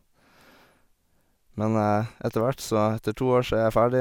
Men etter hvert så etter to år så er jeg ferdig.